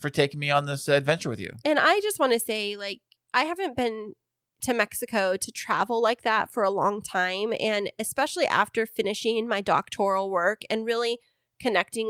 for taking me on this adventure with you. And I just want to say, like, I haven't been to Mexico to travel like that for a long time. And especially after finishing my doctoral work and really connecting